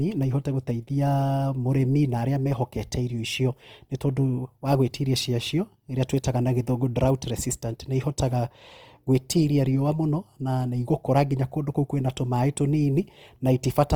na ihote gũteithia mũrĩmi na arĩa mehokete irio icio. Nĩ tondũ wa gwĩtiria cia cio, irĩa twĩtaga na gĩthũngũ drought resistant nĩihotaga gwĩtiria riũa mũno na nĩigũkũra nginya kũndũ kũo kwĩna tũmaĩ tũnini na itibataraga